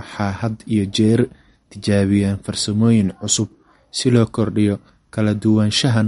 waxay had iyo jeer tijaabiyaan farsamooyin cusub si loo kordhiyo kala duwanaanshaha